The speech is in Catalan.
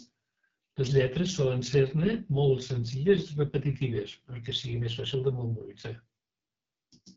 Les lletres solen ser-ne molt senzilles i repetitives, perquè sigui més fàcil de memoritzar.